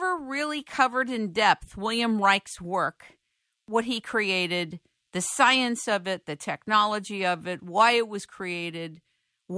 really covered in depth William Reich's work what he created, the science of it, the technology of it, why it was created,